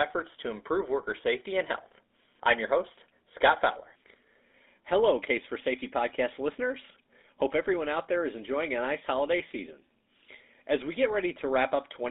efforts to improve worker safety and health. I'm your host, Scott Fowler. Hello, Case for Safety podcast listeners. Hope everyone out there is enjoying a nice holiday season. As we get ready to wrap up